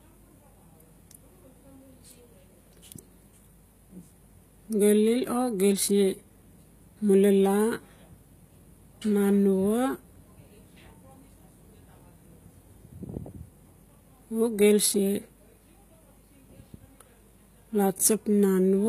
gelil o gel se mula nan anua. o gel se la tsap nan anua,